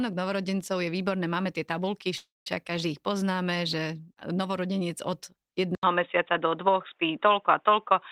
novorodencov je výborné, máme tie tabulky, však každý ich poznáme, že novorodenec od jedného mesiaca do dvoch spí toľko a toľko a potom